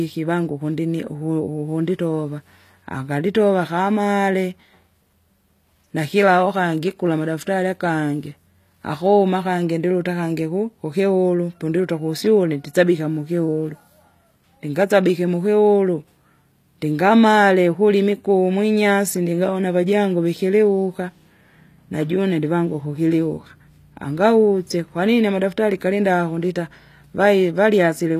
vanguku ndinie uku- ukunditova. Angalitova akamale, nakiwa wakangi kula madaftari akangi, akuma akangi ndiluta akangi ku- kukiulu pundiluta kusyule ndisabika mukigulu. Ndingasabike mukiulu ndingamale ukuli imiku mwinyaisi ndingavona avajangu vikiliwuka, najune ndivanguku kiliuka, angautse kwanini amadaftari kalindaho ndita, vai valyasile